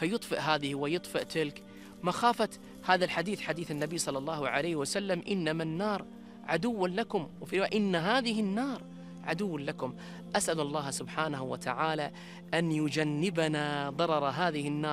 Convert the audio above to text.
فيطفئ هذه ويطفئ تلك مخافة هذا الحديث حديث النبي صلى الله عليه وسلم إنما النار عدو لكم وفي إن هذه النار عدو لكم أسأل الله سبحانه وتعالى أن يجنبنا ضرر هذه النار